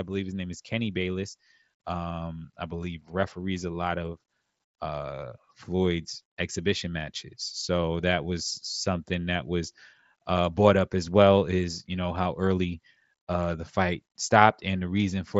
believe his name is Kenny Bayless um, I believe, referees a lot of uh, Floyd's exhibition matches. So that was something that was uh, brought up as well. Is you know how early uh, the fight stopped and the reason for